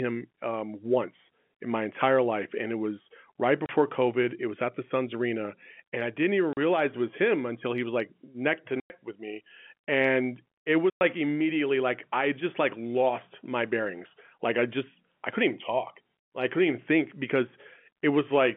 him um, once in my entire life. And it was right before COVID. It was at the Suns Arena. And I didn't even realize it was him until he was like neck to neck with me. And it was like immediately like I just like lost my bearings. Like I just I couldn't even talk. Like, I couldn't even think because it was like